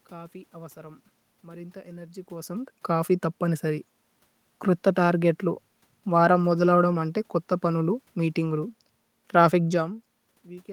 കാഫി അവസരമ് മരിന്ത ഏനേര്ഗി। കോസമ് കാഫി തപ്പനിസരി കുര്ഥ തര്ഗേത്ലു। വരമ് മോദുലവദമ് ആന്തേ കുത്ത പനുലു। മീതിന്ഗ്ലു ത്രഫ്ഫിച് ജമ് വീകേന്ദ്